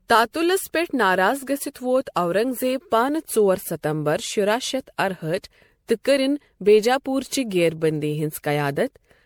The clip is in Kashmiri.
تعطُلس پٮ۪ٹھ ناراض گٔژھتھ ووت اورنگزیب پانہٕ ژور ستمبر شُراہ شتھ ارہأٹھ تہٕ کٔرٕن بیجاپور چہِ گیرٕ بٔنٛدی ہنٛز قیادت،